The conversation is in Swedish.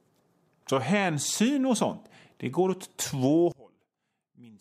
Så hänsyn och sånt, det går åt två håll, min